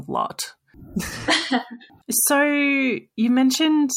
lot. so you mentioned